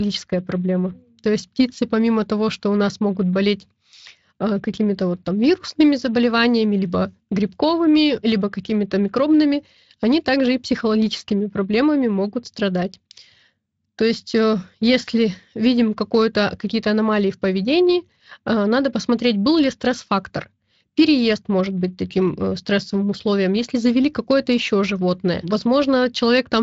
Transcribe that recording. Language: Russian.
психологическая проблема. То есть птицы, помимо того, что у нас могут болеть а, какими-то вот там вирусными заболеваниями, либо грибковыми, либо какими-то микробными, они также и психологическими проблемами могут страдать. То есть, э, если видим какие-то аномалии в поведении, а, надо посмотреть, был ли стресс-фактор – Переезд может быть таким э, стрессовым условием. Если завели какое-то еще животное, возможно, человек там